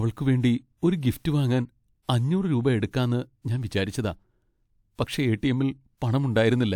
അവൾക്കു വേണ്ടി ഒരു ഗിഫ്റ്റ് വാങ്ങാൻ അഞ്ഞൂറ് രൂപ എടുക്കാന്ന് ഞാൻ വിചാരിച്ചതാ. പക്ഷേ എ.ടി.എമ്മിൽ പണമുണ്ടായിരുന്നില്ല.